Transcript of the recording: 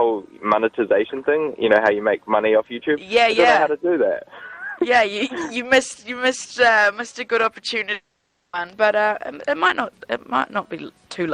whole monetization thing. You know how you make money off YouTube. Yeah, I yeah. how to do that. yeah, you you missed you missed uh, missed a good opportunity one, but uh, it might not it might not be too